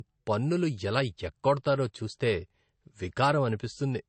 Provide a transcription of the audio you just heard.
పన్నులు ఎలా ఎగ్గొడతారో చూస్తే వికారం అనిపిస్తుంది.